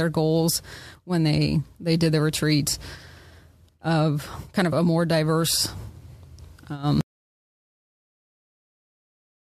their goals when they they did the retreat of kind of a more diverse um,